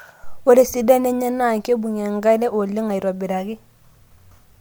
Ore esidano enye NAA kebung e nkare oleng aitobiraki